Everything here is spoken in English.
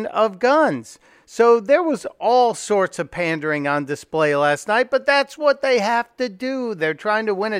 of guns. So there was all sorts of pandering on display last night, but that's what they have to do. They're trying to win a